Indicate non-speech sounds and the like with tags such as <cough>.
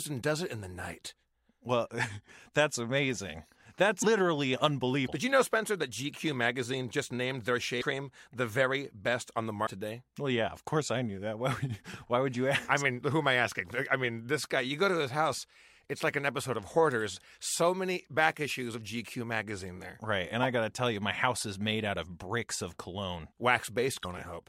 and does it in the night. Well, <laughs> that's amazing. That's literally unbelievable. Did you know, Spencer, that GQ magazine just named their shave cream the very best on the market today? Well, yeah, of course I knew that. <laughs> Why would you, why would you ask? I mean, who am I asking? I mean, this guy. You go to his house it's like an episode of Hoarders. So many back issues of GQ magazine there. Right. And I got to tell you, my house is made out of bricks of cologne. Wax based cologne, I hope.